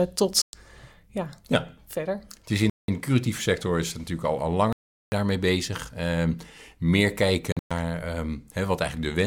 tot ja verder? Het is in in curatieve sector is het natuurlijk al, al langer daarmee bezig. Ehm, meer kijken naar ehm, wat eigenlijk de